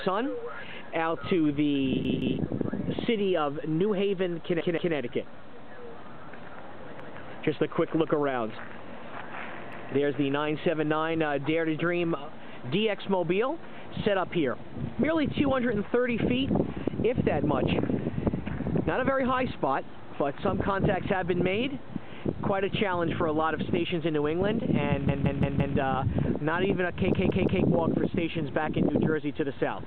sun out to the city of New Haven, Connecticut. Just a quick look around. There's the 979 uh, Dare to Dream DX Mobile set up here. Merely 230 feet, if that much. Not a very high spot, but some contacts have been made. Quite a challenge for a lot of stations in New England, and uh, not even a cakewalk for stations back in New Jersey to the south.